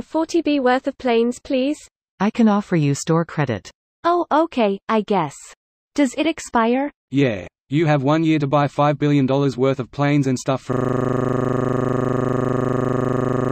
40B worth of planes, please. I can offer you store credit. Oh, okay, I guess. Does it expire? Yeah. You have one year to buy $5 billion worth of planes and stuff from